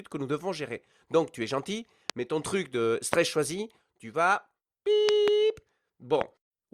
que nous devons gérer. Donc tu es gentil, mais ton truc de stress choisi, tu vas... Bip Bon,